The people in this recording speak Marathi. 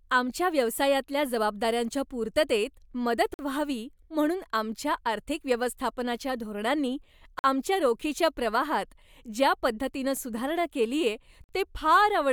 आमच्या व्यवसायातल्या जबाबदाऱ्यांच्या पूर्ततेत मदत व्हावी म्हणून आमच्या आर्थिक व्यवस्थापनाच्या धोरणांनी आमच्या रोखीच्या प्रवाहात ज्या पद्धतीनं सुधारणा केलीये ते फार